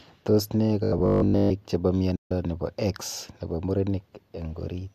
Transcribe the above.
Tos ne kabarunoik chepoo miondoo nepoo X nepoo murenik eng oriit?